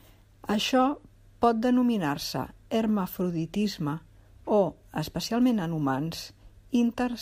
Això pot denominar-se hermafroditisme o ―especialment en humans―